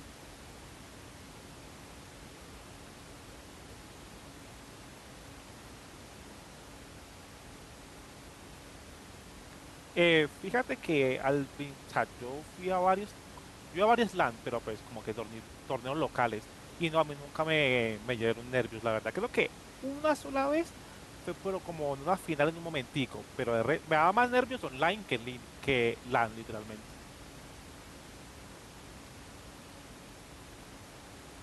Eh, fíjate que al prin- o sea, yo fui a varios, yo a varios LAN, pero pues como que torne- torneos locales, y no, a mí nunca me, me dieron nervios, la verdad. Creo que una sola vez fue pero como en una final en un momentico, pero de re- me daba más nervios online que, en lin- que LAN, literalmente.